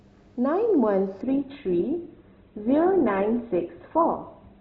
nine one three three zero nine six four